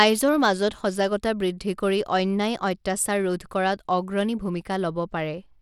ৰাইজৰ মাজত সজাগতা বৃদ্ধি কৰি অন্যায় অত্যাচাৰ ৰোধ কৰাত অগ্ৰণী ভূমিকা লব পাৰে